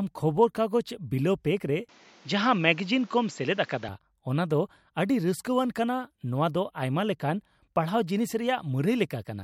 ᱟᱢ ᱠᱷᱚᱵᱚᱨ ᱠᱟᱜᱚᱡ ᱵᱤᱞᱟᱹᱣ ᱯᱮᱠ ᱨᱮ ᱡᱟᱦᱟᱸ ᱢᱮᱜᱟᱡᱤᱱ ᱠᱚᱢ ᱥᱮᱞᱮᱫ ᱟᱠᱟᱫᱟ ᱚᱱᱟᱫᱚ ᱟᱹᱰᱤ ᱨᱟᱹᱥᱠᱟᱹᱣᱟᱱ ᱠᱟᱱᱟ ᱾ ᱱᱚᱣᱟᱫᱚ ᱟᱭᱢᱟ ᱞᱮᱠᱟᱱ ᱯᱟᱲᱦᱟᱣ ᱡᱤᱱᱤᱥ ᱨᱮᱭᱟᱜ ᱢᱩᱨᱟᱹᱭ ᱞᱮᱠᱟ ᱠᱟᱱᱟ